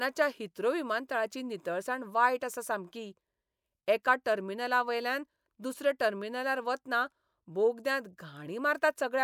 Heathrow विमानतळाची नितळसाण वायट आसा सामकी. एका टर्मिनलावेल्यान दुसऱ्या टर्मिनलार वतना बोगद्यांत घाणी मारतात सगळ्याक.